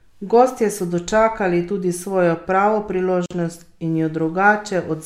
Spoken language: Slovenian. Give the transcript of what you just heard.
Gostje so dočakali tudi svojo pravo priložnost in jo drugače od